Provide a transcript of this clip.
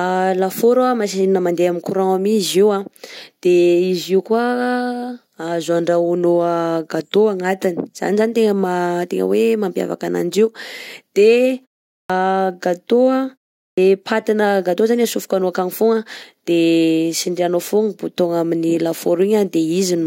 a, lafaoro machine mandeha amin'ny courant mi izy io ,de izy io koà azo andrahonao gâteau agnatiny zany zany tegna ma tegna hoe mampiavaka ananjy io, de gâteau le patina gâteau zany atsofokanao akagny fogna de tsindrianao fogna bouton amin'ny lafaoro igny a de izy